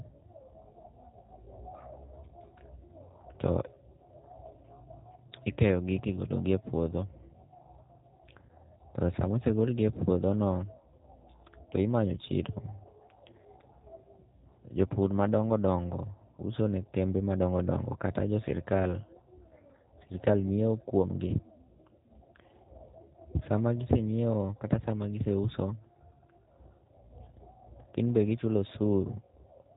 to ikeyo gi kigolo gi e puodho. To sama osegol gi e puodho no to imanyo chiro. Jopur madongo dongo uso ne kembe madongo dongo kata jo sirkal. Sirkal nyiew kuomgi. Sama gisenyiew kata sama gise uso, gin be gichulo usuru